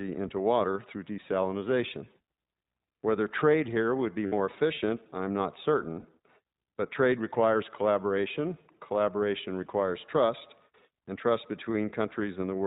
into water through desalination. Whether trade here would be more efficient, I'm not certain, but trade requires collaboration, collaboration requires trust, and trust between countries in the